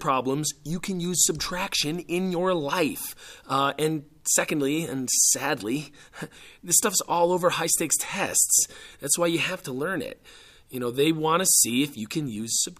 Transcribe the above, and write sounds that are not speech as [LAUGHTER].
problems, you can use subtraction in your life. Uh, and secondly, and sadly, [LAUGHS] this stuff's all over high stakes tests. That's why you have to learn it. You know, they want to see if you can use